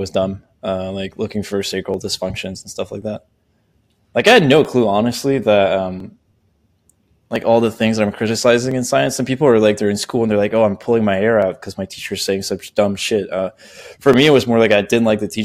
was dumb, uh, like looking for sacral dysfunctions and stuff like that. Like I had no clue, honestly, that um, like all the things that I'm criticizing in science. And people are like, they're in school and they're like, oh, I'm pulling my hair out because my teacher's saying such dumb shit. Uh, for me, it was more like I didn't like the teacher